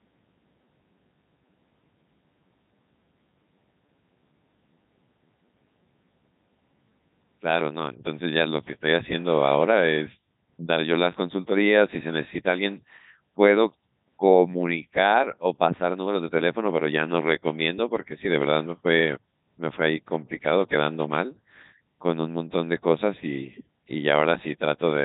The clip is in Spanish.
claro, no. Entonces ya lo que estoy haciendo ahora es dar yo las consultorías. Si se necesita alguien, puedo comunicar o pasar números de teléfono, pero ya no recomiendo porque sí, de verdad me fue, me fue ahí complicado, quedando mal con un montón de cosas y, y ya ahora sí trato de